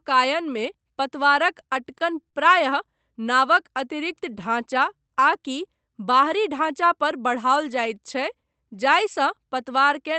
नौकायनमे, पतवारक अँटकन प्रायः नावक अतिरिक्त ढाँचा आकि बाहरी ढाँचा पर बढ़ाओल जायत छै जाहिसँ पतवारकेँ